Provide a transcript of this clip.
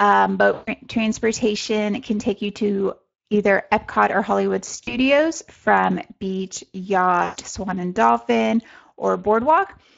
Um, boat transportation can take you to either Epcot or Hollywood Studios from Beach, Yacht, Swan and Dolphin, or Boardwalk.